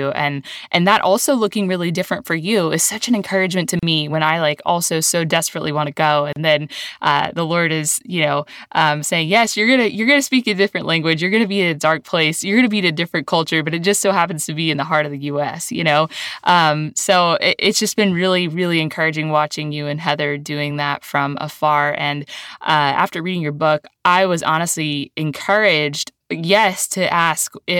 And, and that also looking really different for you is such an encouragement to me when I like also so desperately want to go. And then uh, the Lord is, you know, um, saying, yes, you're going to, you're going to speak a different language. You're going to be in a dark place. You're going to be in a different culture, but it just so happens to be in the heart of the U.S., you know? Um, so it, it's just been really, really encouraging watching you and Heather doing that from afar. And uh, after reading your book, I was honestly encouraged yes to ask, eh,